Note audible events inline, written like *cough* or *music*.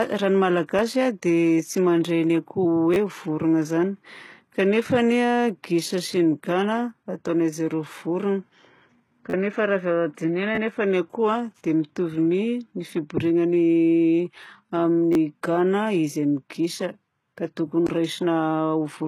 raha ny Malagasy dia tsy mandray ny akoho hoe vorona izany kanefa a gisa sy ny gana ataon'ny zareo vorona. Kanefa rafa dinihina anefa ny akoho a dia mitovy ny fiboriana ny *hesitation* amin'ny gana izy an'ny gisa ka tokony ho raisina